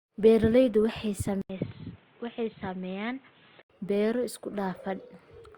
Beeraleydu waxay sameeyaan beero isku dhafan.